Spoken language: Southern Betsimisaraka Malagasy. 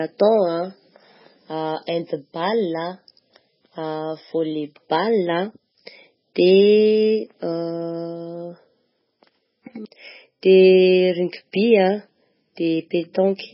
marathon ah, handball, voley ball ah, de ino, de rugby ah de petanque.